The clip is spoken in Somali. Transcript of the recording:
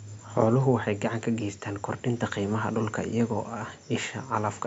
Xooluhu waxay gacan ka geystaan ??kordhinta qiimaha dhulka iyagoo ah isha calafka